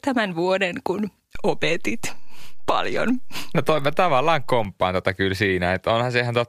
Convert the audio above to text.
tämän vuoden, kun opetit paljon. No toi mä tavallaan komppaan tota kyllä siinä, että onhan se ihan